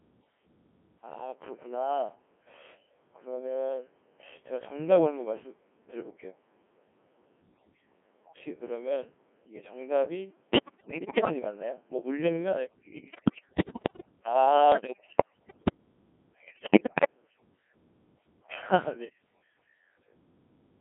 아, 그렇구나. 그러면 제가 정답을 한번 말씀드려 볼게요. 혹시 그러면 이게 정답이 냉면이 맞나요? 뭐 물냉면? 아니면 비빔면? 아, 네, 알겠습니다. 네,